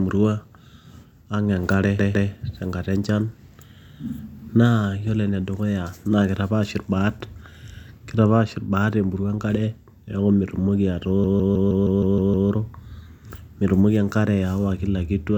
emurua ang enkare tenkata enchan naa yiolo enedukuya naa kitapaash irbat kitapaash irbat emurua enkare neeku metumoki atooro metumoki enkare aawa kila kitu